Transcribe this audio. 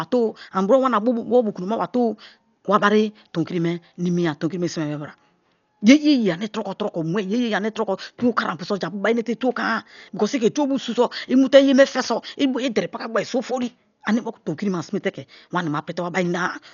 wa to-o ani bro wana bubu, bo bio kulo maba to-o. wabari tomikiri me nimiya tomikiri me simeribe bra. Yeye ye ane troko troko, Yeye ye ane troko tuwo koin troko apu so japu bai inete tuwo kon-a because i ke tuwo bio su so i mu te ye me fe so i deri pakam boe so ofori me moku tomikiri me ani sime te wani ma prite wabari